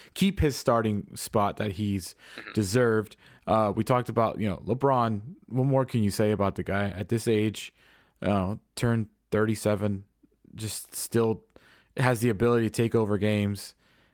keep his starting spot that he's mm-hmm. deserved. Uh, we talked about you know LeBron. What more can you say about the guy at this age? Uh, turned thirty seven, just still has the ability to take over games.